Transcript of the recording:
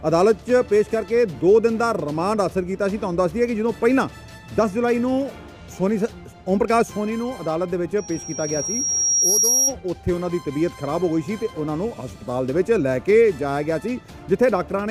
ਅਦਾਲਤ 'ਚ ਪੇਸ਼ ਕਰਕੇ 2 ਦਿਨ ਦਾ ਰਿਮਾਂਡ ਹਾਸਲ ਕੀਤਾ ਸੀ ਤੁਹਾਨੂੰ ਦੱਸ ਦਈਏ ਕਿ ਜਦੋਂ ਪਹਿਲਾਂ 10 ਜੁਲਾਈ ਨੂੰ ਸੋਨੀ ਓਮ ਪ੍ਰਕਾਸ਼ ਸੋਨੀ ਨੂੰ ਅਦਾਲਤ ਦੇ ਵਿੱਚ ਪੇਸ਼ ਕੀਤਾ ਗਿਆ ਸੀ ਉਦੋਂ ਉੱਥੇ ਉਹਨਾਂ ਦੀ ਤਬੀਅਤ ਖਰਾਬ ਹੋ ਗਈ ਸੀ ਤੇ ਉਹਨਾਂ ਨੂੰ ਹਸਪਤਾਲ ਦੇ ਵਿੱਚ ਲੈ ਕੇ ਜਾਇਆ ਗਿਆ ਸੀ ਜਿੱਥੇ ਡਾਕਟਰਾਂ ਨੇ